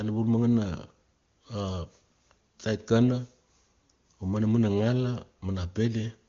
lavur mangana size kana, aumana amana ngala, mana pede,